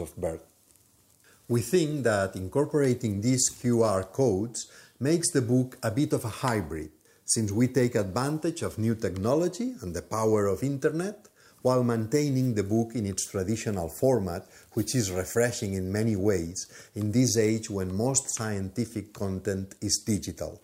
of birds. We think that incorporating these QR codes makes the book a bit of a hybrid, since we take advantage of new technology and the power of internet, while maintaining the book in its traditional format, which is refreshing in many ways in this age when most scientific content is digital.